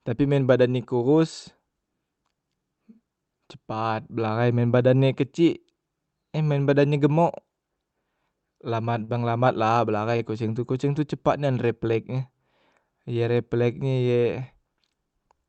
tapi men badan e kohos cepat belahai men badan e kecik eh men badan e gemok lambat bang lambat la belahai koceng tu, koceng tu cepat nian replek nye, ye replek e ye